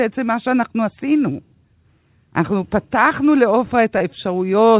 בעצם מה שאנחנו עשינו. אנחנו פתחנו לעופרה את האפשרויות